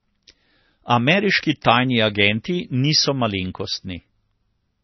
Ameriški tajni agenti niso malenkostni.